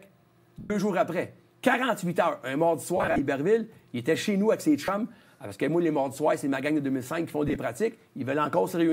deux jours après, 48 heures, un mardi soir à Iberville, il était chez nous avec ses chums, ah, parce que moi, les de Soir, c'est ma gang de 2005 qui font des pratiques. Ils veulent encore se